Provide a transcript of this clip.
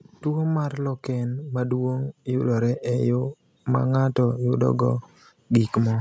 Tuwo mar Loken maduong’ yudore e yo ma ng’ato yudogo gik moko.